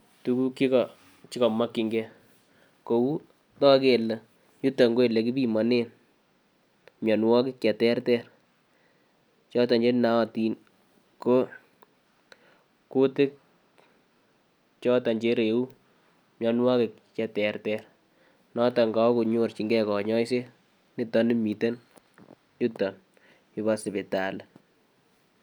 tukuk chekimokin gee kou toku kele yutok ko ole kipimonen mionwokik cheterter choto chenootin ko kutik chito chereu mionwokik cheterter noton kowokonyorjin gee Konyoiset niton nimiten yuton yubo sipitali.